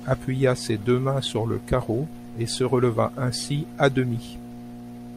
appuya ses deux mains sur le carreau et se releva ainsi à demi.